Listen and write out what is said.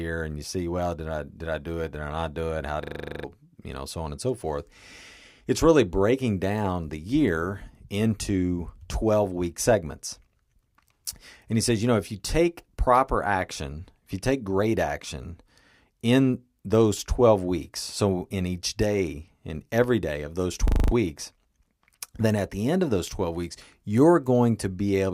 year, and you see, well, did I did I do it? Did I not do it? How'd You know, so on and so forth. It's really breaking down the year into twelve week segments. And he says, you know, if you take proper action, if you take great action in those 12 weeks, so in each day, in every day of those 12 weeks, then at the end of those 12 weeks, you're going to be able